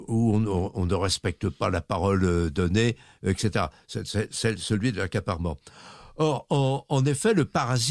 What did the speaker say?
où, on, ne respecte pas la parole euh, donnée, etc. C'est celui de l'accaparement. Or, en, effet, le parasite